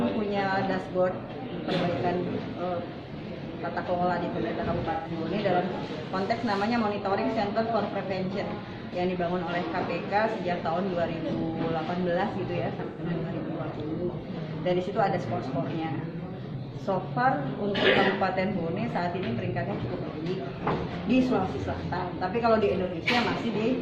punya dashboard perbaikan eh, tata kelola di pemerintah Kabupaten Bone dalam konteks namanya Monitoring Center for Prevention yang dibangun oleh KPK sejak tahun 2018 gitu ya sampai dengan 2020. Dan di situ ada skor-skornya so far untuk Kabupaten Bone saat ini peringkatnya cukup tinggi di Sulawesi Selatan. Tapi kalau di Indonesia masih di